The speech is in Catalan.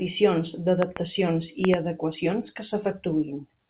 peticions d'adaptacions i adequacions que s'efectuïn.